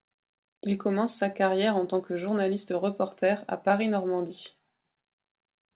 Il commence sa carrière en tant que journaliste-reporter à Paris Normandie.